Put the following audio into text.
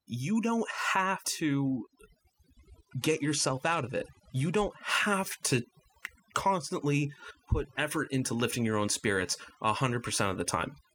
you don't have to get yourself out of it. You don't have to constantly put effort into lifting your own spirits 100% of the time.